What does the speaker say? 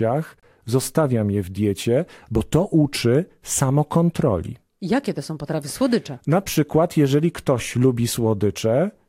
zostawiam je w diecie, bo to uczy samokontroli. Jakie to są potrawy słodycze? Na przykład, jeżeli ktoś lubi słodycze,